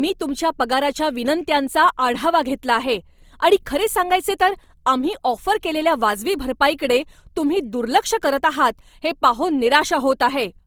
मी तुमच्या पगाराच्या विनंत्यांचा आढावा घेतला आहे आणि खरे सांगायचे तर, आम्ही ऑफर केलेल्या वाजवी भरपाईकडे तुम्ही दुर्लक्ष करत आहात हे पाहून निराशा होत आहे.